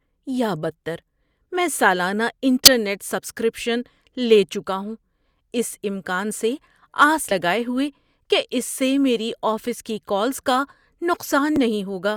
یا بدتر، میں سالانہ انٹرنیٹ سبسکرپشن لے چکا ہوں، اس امکان سے آس لگائے ہوئے کہ اس سے میری آفس کی کالز کا نقصان نہیں ہوگا۔